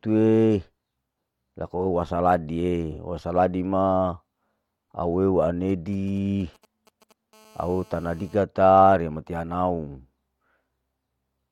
tue laku wasaladie, wasaladima aueu waanedi, au tana dikata riya mati anau,